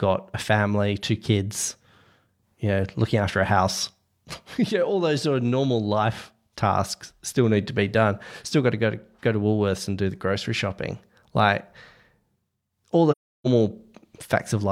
got a family, two kids, you know, looking after a house. yeah, all those sort of normal life tasks still need to be done. Still got to go to go to Woolworths and do the grocery shopping. Like all those normal facts of